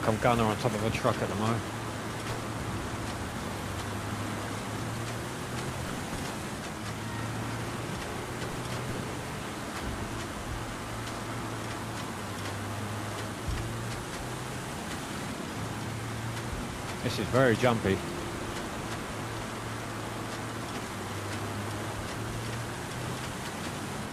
I'm gunner on top of a truck at the moment. This is very jumpy.